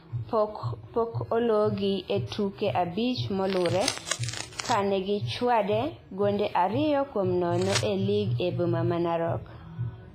poko ologi e tuke abich molure kane gi chwade gonde ariyo kuom nono e lig e boma ma Narok